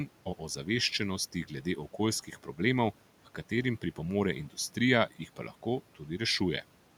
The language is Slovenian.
o ozaveščenosti glede okoljskih problemov, h katerim pripomore industrija, jih pa lahko tudi rešuje.